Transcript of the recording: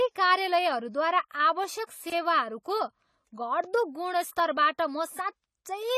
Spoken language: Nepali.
कार्यालयहरूद्वारा आवश्यक सेवाहरूको घट्दो गुणस्तरबाट म साँच्चै